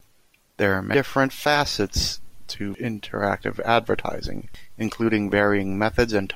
There are many different facets to interactive advertising, including varying methods and